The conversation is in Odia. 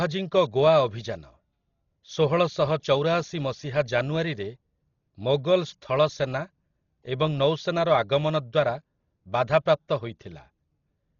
ସମ୍ଭାଜୀଙ୍କ ଗୋଆ ଅଭିଯାନ, ଷୋହଳଶହ ଚଉରାଶି ମସିହା ଜାନୁଆରୀରେ ମୋଗଲ୍‌ ସ୍ଥଳସେନା ଏବଂ ନୌସେନାର ଆଗମନ ଦ୍ୱାରା ବାଧାପ୍ରାପ୍ତ ହୋଇଥିଲା,